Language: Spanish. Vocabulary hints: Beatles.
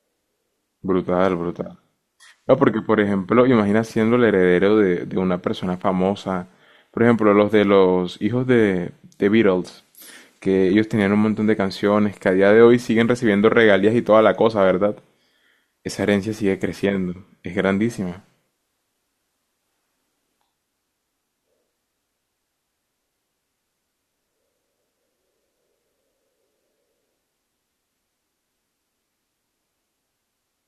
Brutal, brutal. No, porque por ejemplo, imagina siendo el heredero de, de una persona famosa. Por ejemplo, los de los hijos de, de Beatles, que ellos tenían un montón de canciones que a día de hoy siguen recibiendo regalías y toda la cosa, ¿verdad? Esa herencia sigue creciendo, es grandísima.